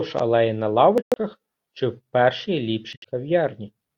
алеї на лавочках чи в першій - ліпшій кав’ярні.